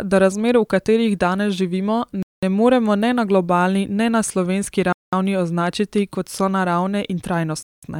da razmer, v katerih danes živimo, ne moremo ne na globalni ne na slovenski ravni označiti kot sonaravne in trajnostne.